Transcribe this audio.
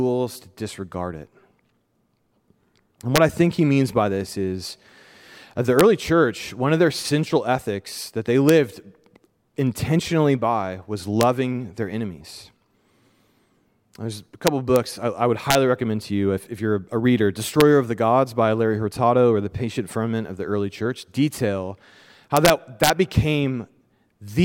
fools to disregard it. And what I think he means by this is the early church, one of their central ethics that they lived intentionally by was loving their enemies. There's a couple books I, I, would highly recommend to you if, if you're a reader Destroyer of the Gods by Larry Hurtado or The Patient Ferment of the Early Church detail how that, that became the